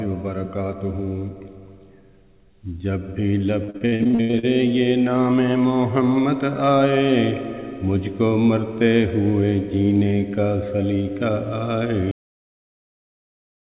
वबरकातुहू जब भी लब मेरे ये नाम मोहम्मद आए मुझको मरते हुए जीने का सलीका आए लब